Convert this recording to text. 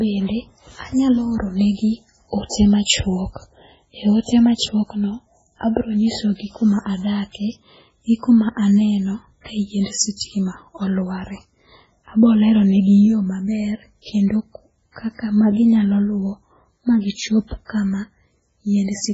bende anyalo oronegi ote machuok. E ote machuokno abronyisogi kuma adake gi kuma aneno kayiend sitima olware. Abo leronegi yo maber kendo kaka maginyalo luwo magichop kama yiend